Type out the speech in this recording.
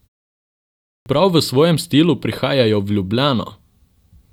prav v svojem stilu prihajajo v Ljubljano!